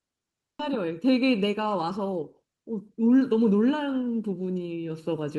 화려해. 되게 내가 와서 어, 놀- 너무 놀란 부분이었어가지고.